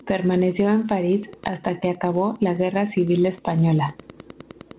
permaneció en París hasta que acabó la Guerra Civil Española.